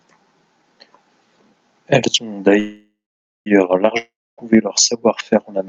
Elles ont d’ailleurs largement prouvé leur savoir-faire en la